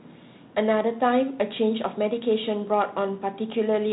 another time a change of medication brought on particularly